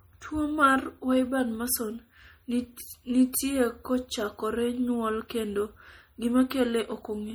tuo mar wyburn Mason nitie kochakore nyuol kendo gima kele ok ong'e